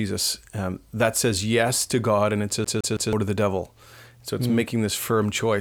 jesus um, that says yes to god and it says to the devil so it's mm. making this firm choice